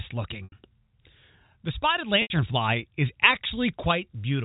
looking. The spotted lanternfly is actually quite beautiful.